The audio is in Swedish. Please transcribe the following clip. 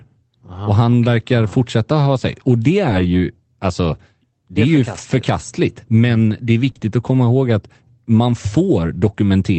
Aha. Och han verkar fortsätta ha sex. Och det är ju, alltså, det, det är förkastligt. ju förkastligt. Men det är viktigt att komma ihåg att man får dokumentera